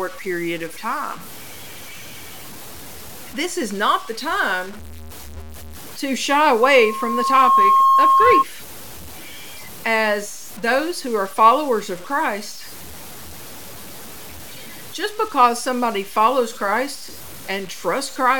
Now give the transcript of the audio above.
period of time. This is not the time to shy away from the topic of grief. As those who are followers of Christ, just because somebody follows Christ and trusts Christ